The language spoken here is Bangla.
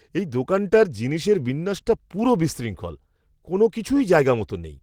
এই দোকানটার জিনিসের বিন্যাসটা পুরো বিশৃঙ্খল। কোনওকিছুই জায়গামতো নেই।